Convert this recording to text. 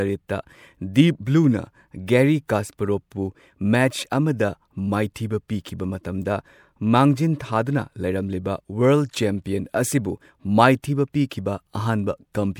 ꯇꯔꯦꯠꯇ ꯗꯤꯞ ꯕ꯭ꯂꯨꯅ ꯒꯦꯔꯤ ꯀꯥꯁꯄꯥꯔꯣꯚꯄꯨ ꯃꯦꯆ ꯑꯃꯗ ꯃꯥꯏꯊꯤꯕ ꯄꯤꯈꯤꯕ ꯃꯇꯝꯗ ꯃꯥꯡꯖꯤꯟ ꯊꯥꯗꯨꯅ ꯂꯩꯔꯝꯂꯤꯕ ꯋꯥꯔꯜꯗ ꯆꯦꯝꯄꯤꯌꯟ ꯑꯁꯤꯕꯨ ꯃꯥꯏꯊꯤꯕ ꯄꯤꯈꯤꯕ ꯑꯍꯥꯟꯕ